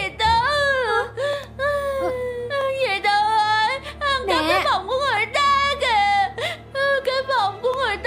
Tư vậy Tư ơi Ăn cắp cái vòng của người ta kìa Cái vòng của người